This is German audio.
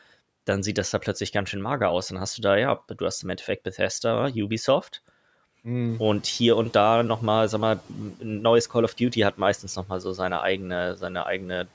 dann sieht das da plötzlich ganz schön mager aus. Dann hast du da, ja, du hast im Endeffekt Bethesda, Ubisoft, Mhm. Und hier und da nochmal, sag mal, ein neues Call of Duty hat meistens nochmal so seine eigene, seine eigene